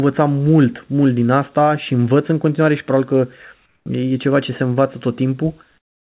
învățat mult, mult din asta și învăț în continuare și probabil că e ceva ce se învață tot timpul